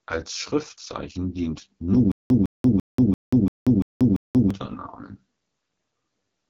Als Schriftzeichen dient „Nun“ Götternamen.